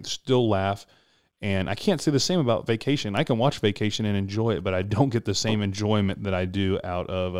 still laugh. And I can't say the same about Vacation. I can watch Vacation and enjoy it, but I don't get the same enjoyment that I do out of a